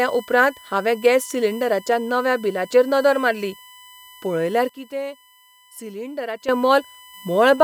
उपरांत हांवें गॅस सिलिंडराच्या नव्या बिलाचेर नदर मारली. पळयल्यार कितें, सिलिंडराचें मोल मळबाक